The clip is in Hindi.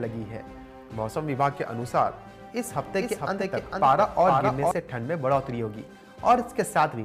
लगी है मौसम विभाग के अनुसार इस हफ्ते के अंत तक पारा और गिरने से ठंड में बढ़ोतरी होगी और इसके साथ भी